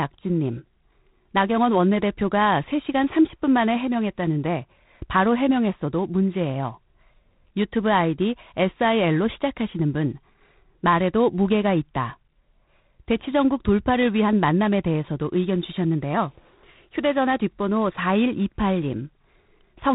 낙진님 나경원 원내대표가 3시간 30분 만에 해명했다는데 바로 해명했어도 문제예요. 유튜브 아이디 SIL로 시작하시는 분, 말에도 무게가 있다. 대치전국 돌파를 위한 만남에 대해서도 의견 주셨는데요. 휴대전화 뒷번호 4128님.